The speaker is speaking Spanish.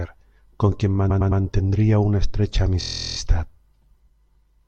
con quien mantendría una estrecha amistad.